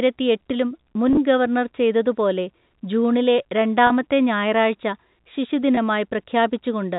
രണ്ടായിരത്തിഎട്ടിലും മുൻ ഗവർണർ ചെയ്തതുപോലെ ജൂണിലെ രണ്ടാമത്തെ ഞായറാഴ്ച ശിശുദിനമായി പ്രഖ്യാപിച്ചുകൊണ്ട്